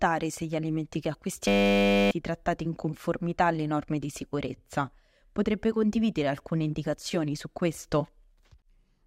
valutare se gli alimenti che acquistiamo stati trattati in conformità alle norme di sicurezza. Potrebbe condividere alcune indicazioni su questo?